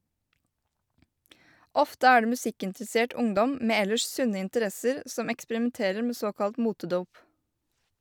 Ofte er det musikkinteressert ungdom med ellers sunne interesser som eksperimenterer med såkalt motedop.